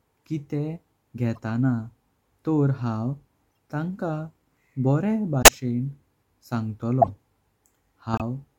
कितें घेताना। तळ हांव तांकां बोरें बाशें शकतोळो हांव